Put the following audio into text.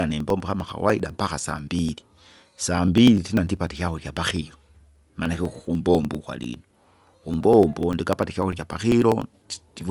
nimbombo kama kawaida mpaka sambili, sambailia tena ndipata ikyakurya ikyapakilo. Maanake uku kumbombo ukwali, kumbombo ndikapata ikyakurya ikyapakilo